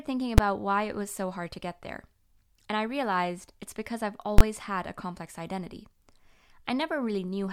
thinking about why it was so hard to get there. And I realized it's because I've always had a complex identity. I never really knew how